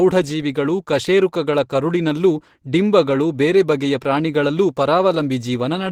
ಪ್ರೌಢಜೀವಿಗಳು ಕಶೇರುಕಗಳ ಕರುಳಿನಲ್ಲೂ ಡಿಂಬಗಳು ಬೇರೆ ಬಗೆಯ ಪ್ರಾಣಿಗಳಲ್ಲೂ ಪರಾವಲಂಬಿ ಜೀವನ